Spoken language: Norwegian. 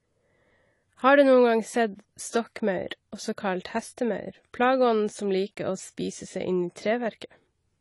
Har du noen gang sett stokkmaur, også kalt hestemaur, plageånden som liker å spise seg inn i treverket?